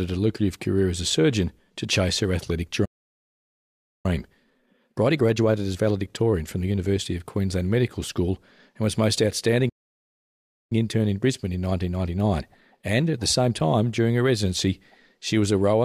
a lucrative career as a surgeon to chase her athletic dream. Bridie graduated as valedictorian from the University of Queensland Medical School and was most outstanding intern in Brisbane in 1999. And at the same time, during her residency, she was a rower